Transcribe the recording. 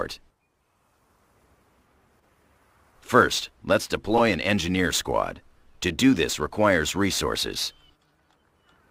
First, let's deploy an engineer squad. To do this requires resources.